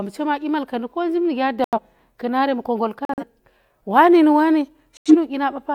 mbu chema shi dyi malkandi ko njib nu gya dam kuna rem konggol kaza wane ndi wane shinu dyina bata